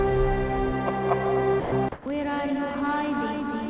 high